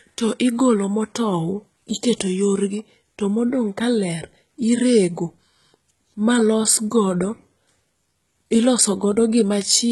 to igolo motou iketo yorgi to modong' kaler irego malos godo iloso godo gimachiel